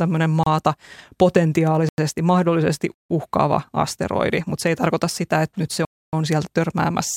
tämmöinen maata potentiaalisesti, mahdollisesti uhkaava asteroidi, mutta se ei tarkoita sitä, että nyt se on sieltä törmäämässä,